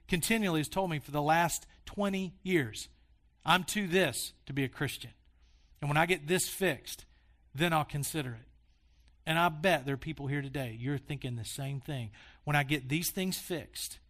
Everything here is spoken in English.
continually has told me for the last 20 years, I'm to this to be a Christian. And when I get this fixed, then I'll consider it. And I bet there are people here today, you're thinking the same thing. When I get these things fixed,